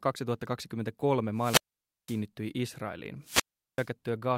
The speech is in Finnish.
7.10.2023 kiinnittyi Israeliin. hyökättyä Gaasasta